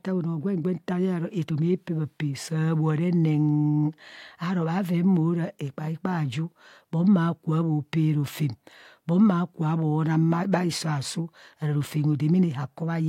taa onoo gwen gwen nta yee oro etoma aapebha pee saa boa re neng aram bhong mo ra ikpaikpo ju bong maa kubho bhọ bho pee rofem, bong mao, kubhọ bhọ nang bha iso aa suu area rofem hodamana hakubha